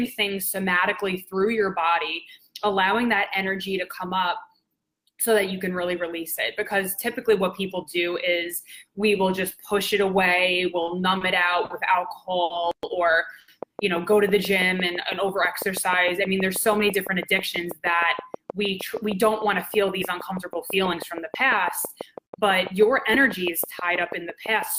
things somatically through your body, allowing that energy to come up so that you can really release it. Because typically, what people do is we will just push it away, we'll numb it out with alcohol or you know go to the gym and, and over exercise i mean there's so many different addictions that we we don't want to feel these uncomfortable feelings from the past but your energy is tied up in the past so